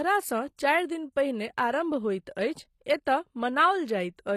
दशहरासँ चारि दिन पहिने आरम्भ होइत अछि एतय मनाओल जाइत